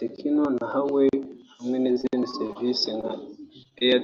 Tecno na Huawei hamwe n’izindi serivisi nka